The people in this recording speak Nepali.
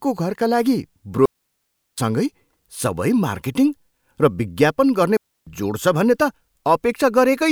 घरका लागि शुल्कसँगै सबै मार्केटिङ र विज्ञापन गर्ने जोड्छ भन्ने त अपेक्षा गरेकै